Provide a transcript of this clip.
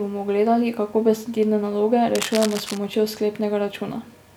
bomo ogledali, kako besedilne naloge rešujemo s pomočjo sklepnega računa.